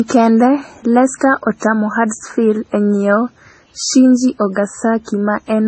kende) lesta otamo Hudersfield e nyiewo Shinji Ogasaki ma en